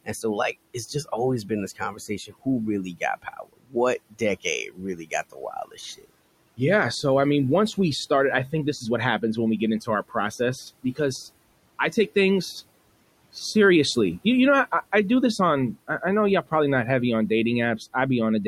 And so like it's just always been this conversation who really got power? What decade really got the wildest shit? Yeah, so I mean, once we started, I think this is what happens when we get into our process because I take things seriously. You, you know, I, I do this on, I, I know y'all probably not heavy on dating apps. I be on the